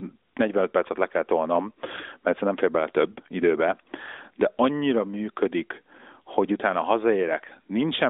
45 percet le kell tolnom, mert nem fér bele több időbe, de annyira működik, hogy utána hazaérek, nincsen